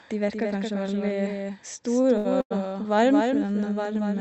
De virker kanskje veldig stor og varm for en varm